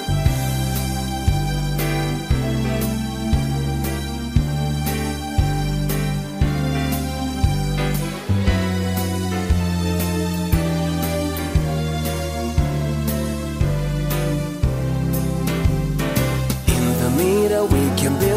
In the middle, we can build